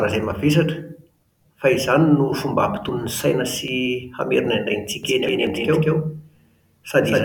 izay mavesatra fa izany no fomba hampitony ny saina sy hamerina indray ny tsiky eny amin'ny endrikao. Sady